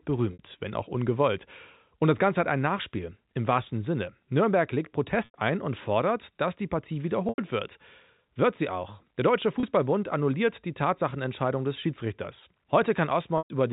weltberühmt, wenn auch ungewollt. Und das Ganze hat ein Nachspiel, im wahrsten Sinne. Nürnberg legt Protest ein und fordert, dass die Partie wiederholt wird. Wird sie auch. Der Deutsche Fußballbund annulliert die Tatsachenentscheidung des Schiedsrichters. Heute kann Osmos über